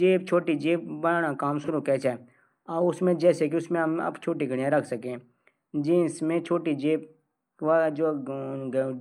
जू बरखा और घाम से बचांदू। रिबस जू छतरी और कैनोपी थै सहारा देणू काम करदू। जू धातू तार से बंणू हूंदू। हैंडल छतरी थै